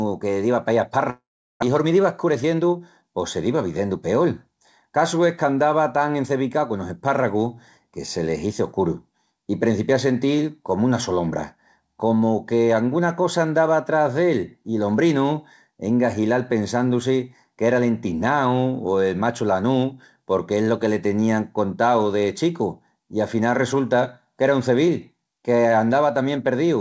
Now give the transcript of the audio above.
que diva paí a espárragus i hormi diva escurenciendu pos se diva videndu peol. Casu es qu'andava tan encevicau conos espárragus que se le hizu escuru i prencipió a sentil comu una solombra, comu que anguna cosa andava tras d'él i l'ombrinu, enga a ahilal pensandu-si qu'era l'entisnau o el machu lanúu porque es lo que le tenían contau de chicu i afinal resulta qu'era un cevil que andava tamién perdíu.